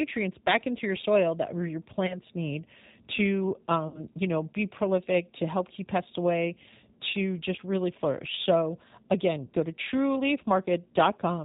nutrients back into your soil that your plants need to um, you know be prolific to help keep pests away to just really flourish so again go to trueleafmarket.com